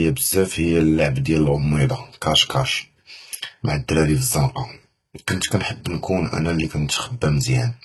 בְזַאפ הִי הַלְעַבּ דִיַּל הַגְּמִידָה קַאש קַאש מַעַ הַדְּרַארִי פַלְזַנְקָה, קִנְת קִנְחַבּ נְקוּן אָנָא לִי קִנְתְחַבִּּי מְזִיַאן,